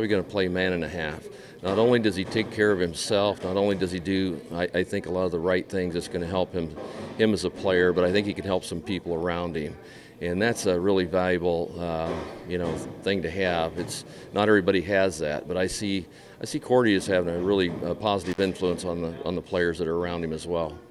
going to play man and a half. Not only does he take care of himself, not only does he do I, I think a lot of the right things that's going to help him him as a player, but I think he can help some people around him. And that's a really valuable, uh, you know, thing to have. It's not everybody has that, but I see, I see Cordie as having a really uh, positive influence on the on the players that are around him as well.